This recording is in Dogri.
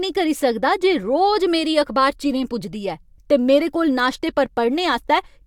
निं करी सकदा जे रोज मेरी अखबार चिरें पुजदी ऐ, ते मेरे कोल नाश्ते पर पढ़ने आस्तै